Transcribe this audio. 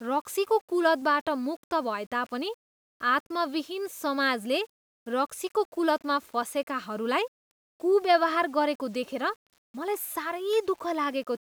रक्सीको कुलतबाट मुक्त भएता पनि आत्माविहीन समाजले रक्सीको कुलतमा फसेकाहरूलाई कुव्यवहार गरेको देखेर मलाई साह्रै दुःख लागेको